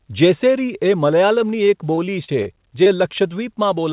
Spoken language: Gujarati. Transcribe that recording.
જેસેરી એ મલયાલમની એક બોલી છે, જે લક્ષદ્વીપમાં